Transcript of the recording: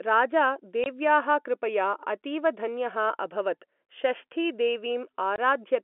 राजा देव्याः कृपया अतीवधन्यः अभवत्, षष्ठी देवीम् आराध्यत